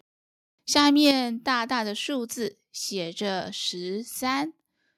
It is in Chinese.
”下面大大的数字写着十三，